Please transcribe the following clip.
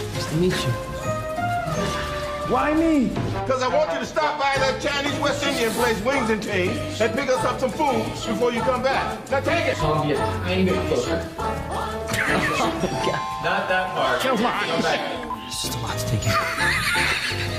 to meet you. Why me? Because I want you to stop by that Chinese West Indian place, Wings and Tea, and pick us up some food before you come back. Now take it. Oh, yeah. I ain't closer. oh, Not that far. Come on. It's just a lot to take